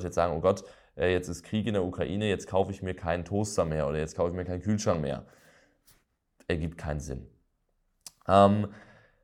jetzt sagen, oh Gott, äh, jetzt ist Krieg in der Ukraine, jetzt kaufe ich mir keinen Toaster mehr oder jetzt kaufe ich mir keinen Kühlschrank mehr. Ergibt keinen Sinn. Ähm,